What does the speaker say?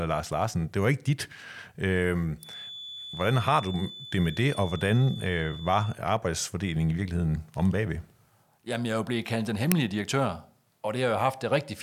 Lars Larsen. Det var ikke dit. Øh, hvordan har du det med det, og hvordan øh, var arbejdsfordelingen i virkeligheden om bagved? Jamen, jeg er jo blevet kaldt den hemmelige direktør, og det har jeg jo haft det rigtig